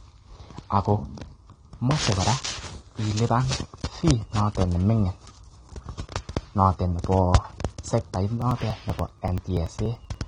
ago moche kora ilipan fee noton ne ming'in noto nebo sekatit notet nebo NTSA,